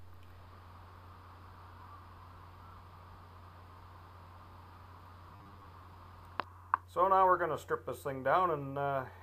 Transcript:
So now we're going to strip this thing down and uh,